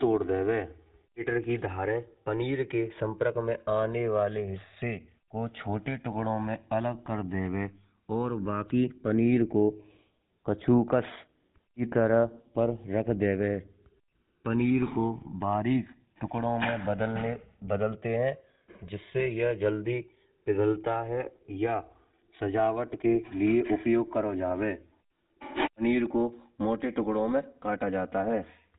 तोड़ देवे। गिटर की धारा पनीर के संपर्क में आने वाले हिस्से को छोटे टुकड़ों में अलग कर देवे और बाकी पनीर को कचुकस की तरह पर रख देवे। पनीर को बारीक टुकड़ों में बदलते हैं जिससे ये जल्दी पिघलता है या सजावट के लिए उपयोग करा जावे। पनीर को मोटे टुकड़ों में काटा जाता है।